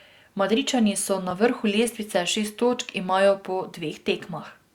Madridčani so na vrhu lestvice, šest točk imajo po dveh tekmah.